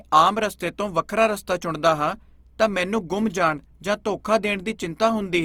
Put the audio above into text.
ਆਮ ਰਸਤੇ ਤੋਂ ਵੱਖਰਾ ਰਸਤਾ ਚੁਣਦਾ ਹਾਂ, ਤਾਂ ਮੈਨੂੰ ਗੁੰਮ ਜਾਣ ਜਾਂ ਧੋਖਾ ਦੇਣ ਦੀ ਚਿੰਤਾ ਹੁੰਦੀ